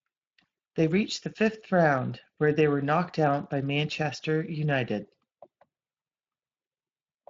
They reached the Fifth Round, where they were knocked out by Manchester United.